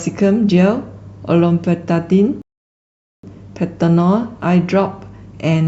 Piroxicam Gel Olopatadine Patanol Eyedrop and